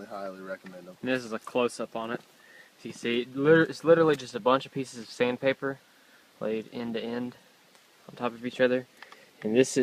highly recommend them. And this is a close-up on it. So you see, it's literally just a bunch of pieces of sandpaper laid end to end on top of each other. And this